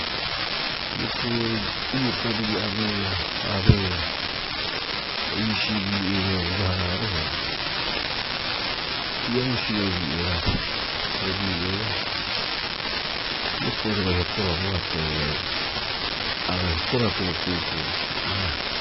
Hioko'i iru'e tabiri a abeea, a abeea ori iisii bii'ero hura- haraabohara. Opii'a husiro iaarei bii'eeraapa, aru bii'eeaa. Hioko'i aru bai hokobaa boatoi, a agai hokobaa hioko'i bo ku'uku'u bisio, aa,